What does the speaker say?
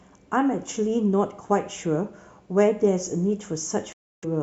I'm actually not quite sure why there's a need for such furor